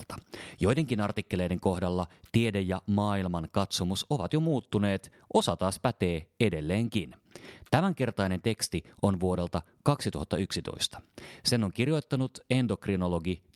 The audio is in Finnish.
Joidenkin artikkeleiden kohdalla tiede ja maailman katsomus ovat jo muuttuneet, osa taas pätee edelleenkin. Tämänkertainen teksti on vuodelta 2011. Sen on kirjoittanut endokrinologi